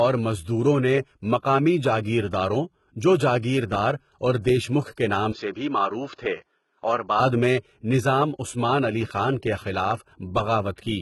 اور مزدوروں نے مقامی جاگیرداروں، جو جاگیردار اور دیشمکھ کے نام سے بھی معروف تھے، اور بعد میں نظام عثمان علی خان کے خلاف بغاوت کی۔